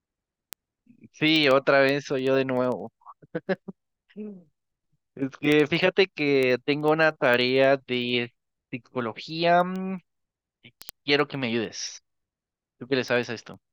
Sí, otra vez soy yo de nuevo. Es que fíjate que tengo una tarea de psicología mm, y quiero que me ayudes. ¿Tú qué le sabes a esto?